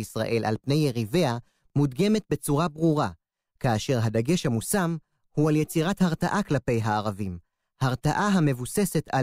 ישראל על פני יריביה מודגמת בצורה ברורה, כאשר הדגש המושם הוא על יצירת הרתעה כלפי הערבים, הרתעה המבוססת על